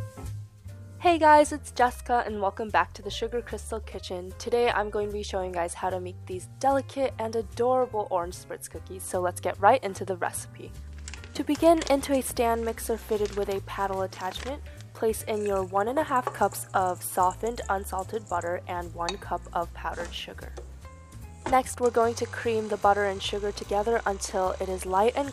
Hey guys, it's Jessica and welcome back to the Sugar Crystal Kitchen. Today I'm going to be showing you guys how to make these delicate and adorable orange spritz cookies, so let's get right into the recipe. To begin, into a stand mixer fitted with a paddle attachment, place in your 1.5 cups of softened unsalted butter and 1 cup of powdered sugar. Next, we're going to cream the butter and sugar together until it is light in